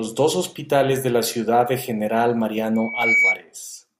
los dos hospitales de la ciudad de General Mariano Álvarez.